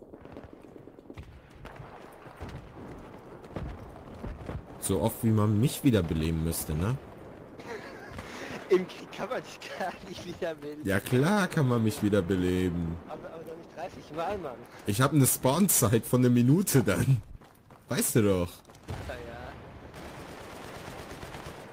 So oft wie man mich wiederbeleben müsste, ne? Im Krieg kann man dich gar nicht wiederbeleben. Ja klar kann man mich wiederbeleben. Aber, aber doch nicht 30 Mal, Mann. Ich habe eine Spawnzeit von einer Minute dann. Weißt du doch. Ja, ja.